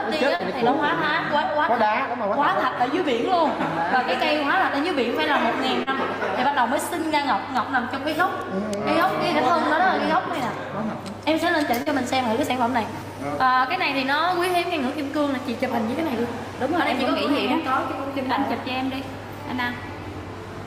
đi á, thì nó hóa đá quá quá đá quá thạch ở dưới biển luôn và cái cây hóa thạch ở dưới biển phải là một ngàn năm thì bắt đầu mới sinh ra ngọc ngọc nằm trong cái gốc cái gốc cái, cái thân đó đó là cái gốc này nè em sẽ lên chỉnh cho mình xem thử cái sản phẩm này à, cái này thì nó quý hiếm ngang ngưỡng kim cương là chị chụp hình với cái này đi đúng rồi em chỉ có nghĩ gì đó anh chụp cho em đi anh nam